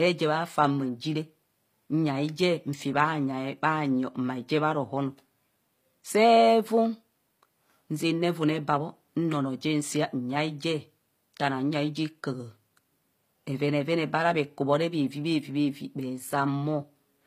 ree je bha fa mang ji re nyai je mfi bhanyi mbae je bharohono see vuun nzạạ noo evun ebaa bho nnoonoo je nsạa nyai je nta nang nyai je ekaha bhevenevene baa ara brkubho bhe zaan bho